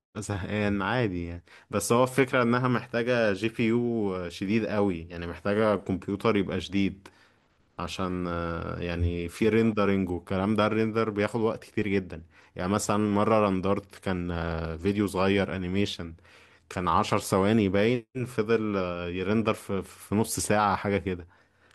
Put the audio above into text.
زهقان عادي يعني بس هو الفكرة انها محتاجة جي بي يو شديد قوي يعني محتاجة كمبيوتر يبقى شديد عشان آه، يعني في ريندرنج والكلام ده الريندر بياخد وقت كتير جدا يعني مثلا مرة رندرت كان آه، فيديو صغير انيميشن كان عشر ثواني باين فضل آه، يرندر في في نص ساعة حاجة كده